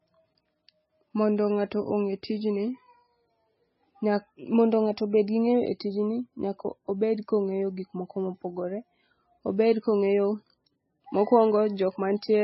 mondo ng'ato ong'e tijni nya mondo ng'ato obed gi ng'eyo e tijni, nyako bed kong'eyo gik moko mopogore, obed kong'eyo mokwongo jok mantiere